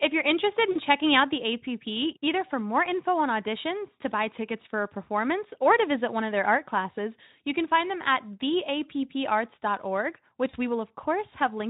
If you're interested in checking out the APP, either for more info on auditions, to buy tickets for a performance, or to visit one of their art classes, you can find them at theapparts.org, which we will, of course, have linked